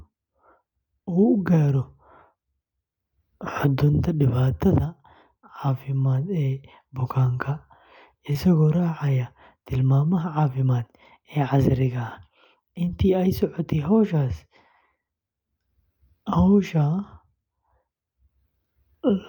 u gaaro xudunta dhibaatada caafimaad ee bukaanka, isagoo raacaya tilmaamaha caafimaad ee casriga ah, intii ay socotay hawsha,